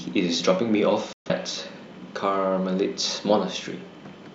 IS dropping Me off At Carmelite Monastery